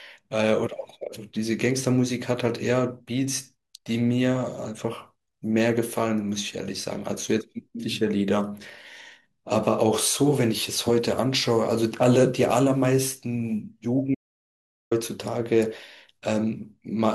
Äh, und auch, also diese Gangstermusik hat halt eher Beats, die mir einfach mehr gefallen, muss ich ehrlich sagen, als so jetzt übliche Lieder. Aber auch so, wenn ich es heute anschaue, also alle, die allermeisten Jugendlichen, heutzutage, ähm, mal,